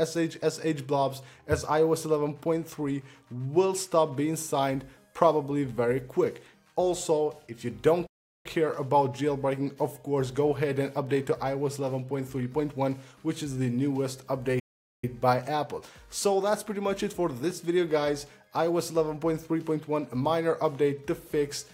SHSH blobs as iOS 11.3 will stop being signed probably very quick. Also, if you don't care about jailbreaking, of course, go ahead and update to iOS 11.3.1, which is the newest update by Apple. So that's pretty much it for this video, guys. iOS 11.3.1, a minor update to fix